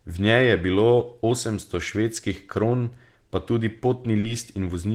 V njej je bilo osemsto švedskih kron, pa tudi potni list in